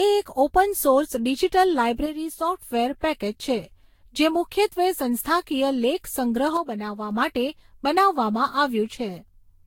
એ એક open source digital library software package છે, જે મુખ્યત્વે સંસ્થાકીય લેખસંગ્રહો બનાવવા માટે બનાવવામાં આવ્યું છે.